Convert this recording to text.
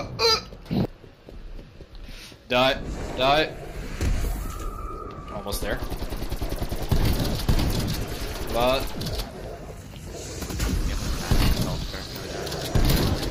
Uh, uh. Die. Die almost there. But...